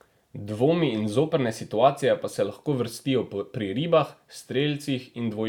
Dvomi in zoprne situacije pa se lahko vrstijo pri ribah, strelcih in